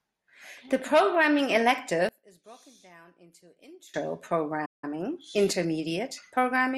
The Programming elective is broken down into Intro Programming, Intermediate Programming,